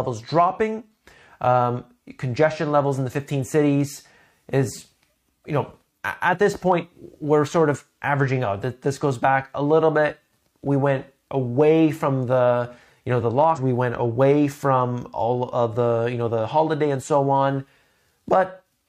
levels dropping. Um, congestion levels in the 15 cities is, you know, at this point, we're sort of averaging out. This goes back a little bit. We went away from the you know, the lockdowns, we went away from all of the, you know, the holiday and so on. But